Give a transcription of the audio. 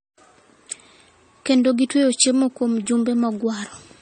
kendo gitweyo chiemo kuom jumbe mogwaro.